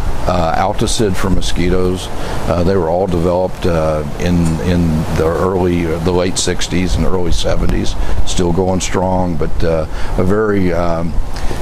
uh, Altosid for mosquitoes. Uh, they were all developed uh, in, in the early, the late 60s and early 70s. Still going strong, but uh, a very um,